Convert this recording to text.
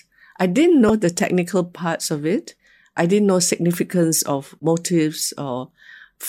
I didn't know the technical parts of it. I didn't know significance of motifs or